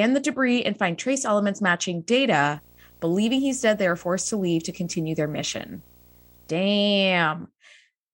the debris and find trace elements matching Data. Believing he's dead, they are forced to leave to continue their mission. Damn